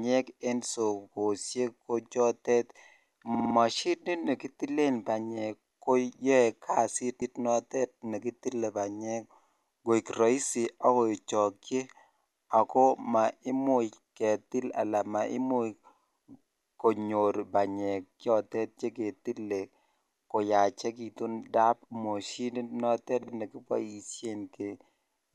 banyek en sokoshek ko chotet moshinit nekitilen banyek ko yoee kasit notet nekitile banyek koik roisi ak kechokyi ak ko maimuch ketil alaan maimuch konyor banyek chotet ketile koyachekitun ndaab moshinit notet nekiboishen